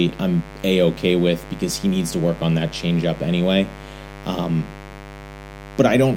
I'm a okay with because he needs to work on that changeup anyway. Um, but I don't